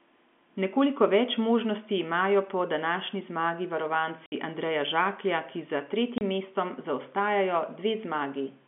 Nekoliko več možnosti imajo po današnji zmagi varovanci Andreja Žaklja, ki za tretjim mestom zaostajajo dve zmagi.